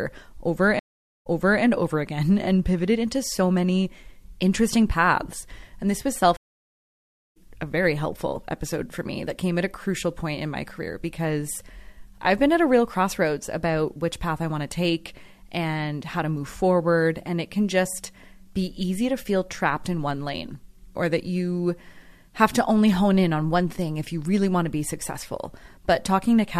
over and over again and pivoted into so many interesting paths. And this was selfishly a very helpful episode for me that came at a crucial point in my career because I've been at a real crossroads about which path I want to take and how to move forward. And it can just be easy to feel trapped in one lane or that you have to only hone in on one thing if you really want to be successful. But talking to